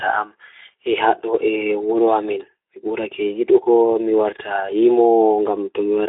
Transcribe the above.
waɗude hakiliɓe ngoni ndee o waawataa heɓa njammbude ngal